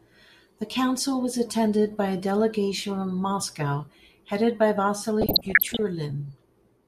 The Council was attended by a delegation from Moscow headed by Vasiliy Buturlin.